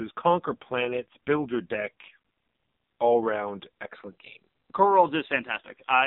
conquer planets, build your deck, all round excellent game. Core Worlds is fantastic.